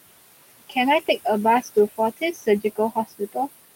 Can I Take A Bus to Fortis Surgical Hospital